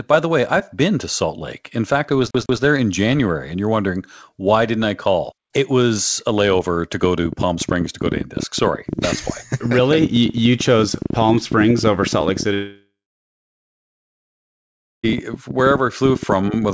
by the way, I've been to Salt Lake. In fact, I was there in January. And you're wondering, why didn't I call? It was a layover to go to Palm Springs to go to indisc Sorry, that's why. really? You, you chose Palm Springs over Salt Lake City? the wherever I flew from, whether it was Detroit